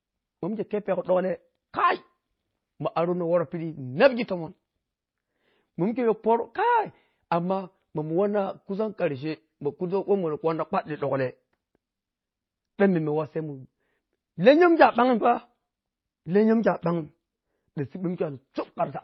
ma mike keppego ɗulle kai- ma arono woro pidi no napgi tomon ma mike yo porou, kai amma mamu wannna kusan karshe ɓho kusa wh mura kwaɗɗi dugle ɗan memme wassemun lenya who mike a ɓang lenya sup kira ti